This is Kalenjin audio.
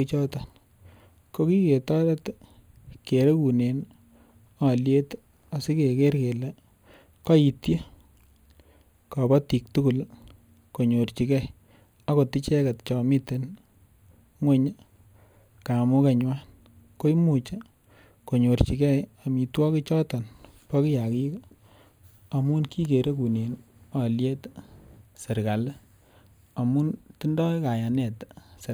choton, kokigetoret kereguneen olyeet asikegeer kele koityi kobotik tugul konyorchigee agot icheget chomiten ngweny kamugenywaan, koimuch konyorchigee omitwogik choton bo kiagiik amuun kigeregunen olyeet serkali amuun tindoo kayaneet